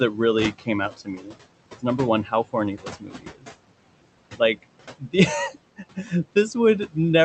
that really came out to me is number one, how horny this movie is. Like the this would never